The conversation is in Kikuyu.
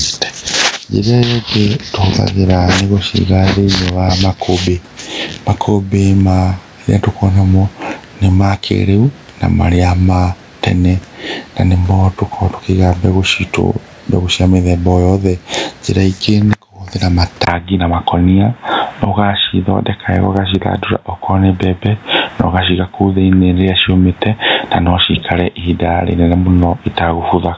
gĩũkĩte. Kĩrĩa kĩngĩ tũhũtagĩra nĩ gũciga thĩinĩ wa makũmbĩ makũmbĩ marĩa tũkoragwo namo nĩ makĩrĩu na marĩa ma tene na nĩmo tũkoragwo tũkĩiga mbegũ citũ mbegũ cia mĩthemba o yothe. Njĩra ingĩ nĩ kuhũthĩra matangi na makonia, ũgacithondeka wega ũgacithandũra okorwo nĩ mbembe na ũgaciga kũu thĩinĩ rĩrĩa ciũmite na no cikare ihinda inene mũno citagũbutha